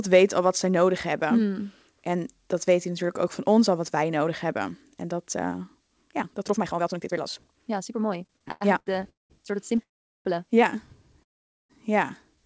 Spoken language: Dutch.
weet al wat zij nodig hebben. Hmm. En dat weet hij natuurlijk ook van ons al wat wij nodig hebben. En dat, eh, ja, dat trof mij gewoon wel toen ik dit weer las. Ja, super mooi. Eigenlijk ja. de soort het simpele. Ja, ja.